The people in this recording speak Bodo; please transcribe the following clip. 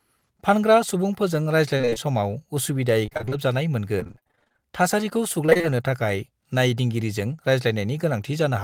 फानग्रा सुबुंफोरजों रायज्लायनाय समाव असुबिदायै गाग्लोबजानाय मोनगोन, थासारिखौ सुग्लायहोनो थाखाय नायदिंगिरिजों रायज्लायनायनि गोनांथि जानो